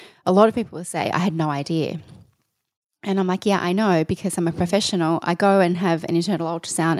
a lot of people will say, I had no idea. And I'm like, yeah, I know because I'm a professional. I go and have an internal ultrasound